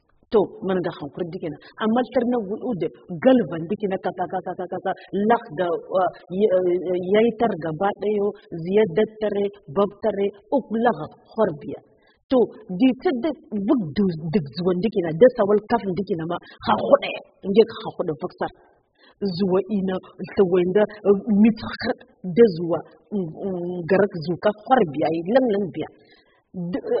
toh manga hankuri ndikina amma thirna udeh ngalva ndikina ka ka ka lagh ga yayatar gaba ɗayo zhiya dad tare bab tare uk lagha ghwar biya toh nzitsa dili vuk dus dig zhuwa ndikina da sawal kaf ndikinama khakhuɗe ngik khakhuɗe vug sar zhuwe ina thuwe da mits khikirɗ da zhuwa gar zhukaf ghwar biya ai langlang biya